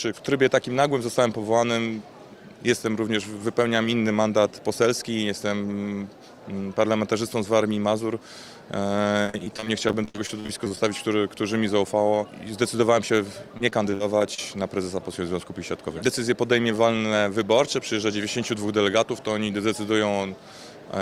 W trybie takim nagłym zostałem powołanym Jestem również, wypełniam inny mandat poselski, jestem Mm, parlamentarzystą z Warmii Mazur e, i tam nie chciałbym tego środowisko zostawić, który, którzy mi zaufało. zdecydowałem się nie kandydować na prezesa Polskiego Związku Pił Decyzje podejmie walne wyborcze, przyjeżdża 92 delegatów, to oni decydują